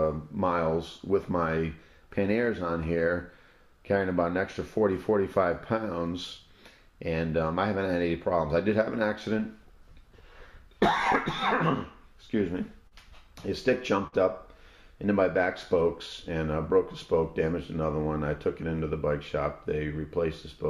miles with my Panniers on here carrying about an extra 40, 45 pounds. And um, I haven't had any problems. I did have an accident. Excuse me. A stick jumped up into my back spokes and uh, broke the spoke, damaged another one. I took it into the bike shop. They replaced the